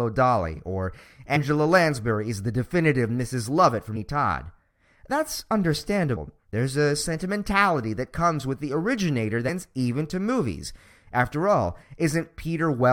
Dolly, or Angela Lansbury is the definitive Mrs. Lovett from Todd. That's understandable. There's a sentimentality that comes with the originator that extends even to movies. After all, isn't Peter Weller